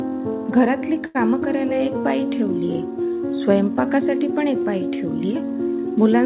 घरातली कामं करायला एक बाई ठेवली आहे स्वयंपाकासाठी पण एक बाई ठेवली आहे